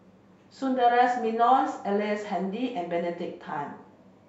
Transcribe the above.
Sundaresh Menon Ellice Handy and Benedict Tan